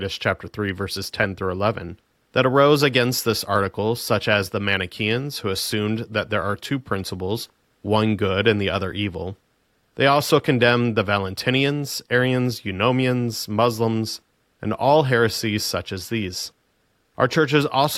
chapter 3 verses 10 through 11, that arose against this article, such as the Manichaeans who assumed that there are two principles, one good and the other evil. They also condemn the Valentinians, Arians, Eunomians, Muslims, and all heresies such as these. Our churches also